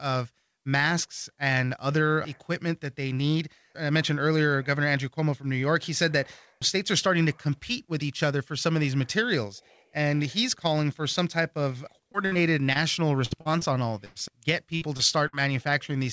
of masks and other equipment that they need. I mentioned earlier Governor Andrew Cuomo from New York. He said that states are starting to compete with each other for some of these materials. And he's calling for some type of coordinated national response on all this. Get people to start manufacturing these